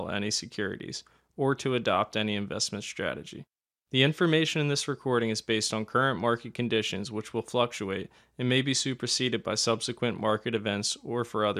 any securities or to adopt any investment strategy. The information in this recording is based on current market conditions, which will fluctuate and may be superseded by subsequent market events or for other